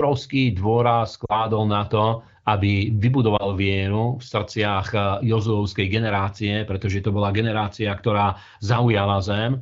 obrovský dôraz skládol na to, aby vybudoval vieru v srdciach eh, Jozovskej generácie, pretože to bola generácia, ktorá zaujala zem